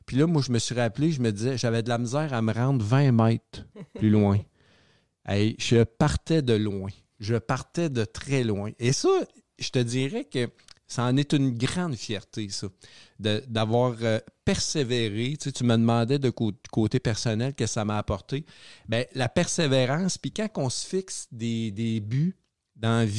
Puis là, moi, je me suis rappelé, je me disais, j'avais de la misère à me rendre 20 mètres plus loin. hey, je partais de loin. Je partais de très loin. Et ça, je te dirais que ça en est une grande fierté, ça, d'avoir euh, persévéré. Tu, tu, me demandais du côté personnel que ça m'a apporté. Bien, la persévérance, puis quand on se fixe des, buts dans la